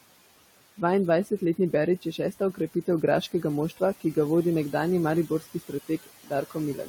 Dvaindvajsetletni Berić je šesta okrepitev graškega moštva, ki ga vodi nekdanji mariborski strateg Darko